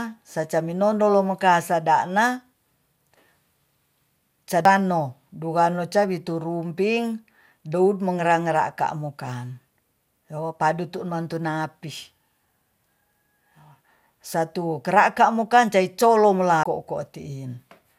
sacaminondol lomokasada'na caduran no duranno ca biturumping dout mengera-mengera kaat mokan ho padu tu mantunapih satu kera'kaa mokan caicolo melakos ko'ko tii